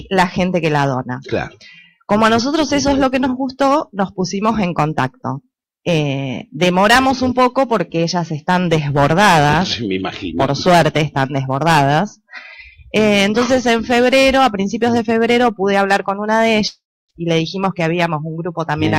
la gente que la dona. Como a nosotros eso es lo que nos gustó, nos pusimos en contacto. Eh, demoramos un poco porque ellas están desbordadas. me imagino. Por suerte están desbordadas. Eh, entonces en febrero, a principios de febrero, pude hablar con una de y le dijimos que habíamos un grupo también